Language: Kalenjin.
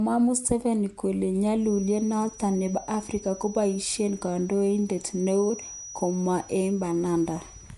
Museveni kole nyalulet noton nebo Africa koboishen konetidet neo, komog eng bananda.